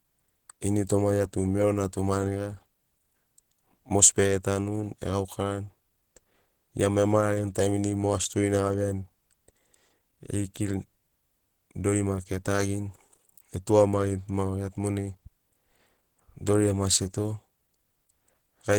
initoma gia tu merona tu maniga mosbi ai etanuni e gaukarani gia maki e marageni taiminai moga storina ga veiani erikini dori maki etagini e tugamagini tu mauro gia tu monai dori emaseto gai